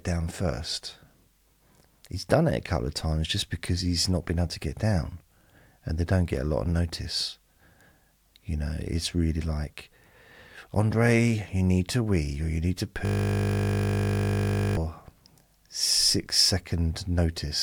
down first. He's done it a couple of times just because he's not been able to get down and they don't get a lot of notice. You know, it's really like, Andre, you need to wee or you need to poo. your six second notice.